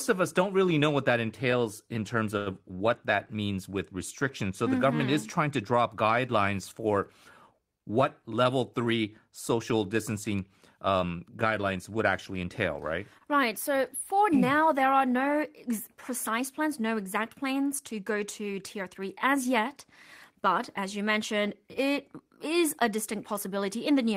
of us don't really know what that entails in terms of what that means with restrictions. So the mm-hmm. government is trying to drop guidelines for what level three social distancing um, guidelines would actually entail, right? Right. So for hmm. now, there are no ex- precise plans, no exact plans to go to tier three as yet. But as you mentioned, it is a distinct possibility in the near